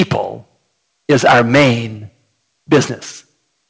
people is our main business.